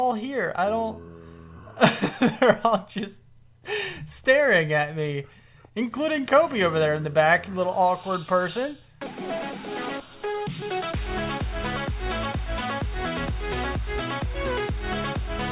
here. I don't. they're all just staring at me, including Kobe over there in the back, little awkward person.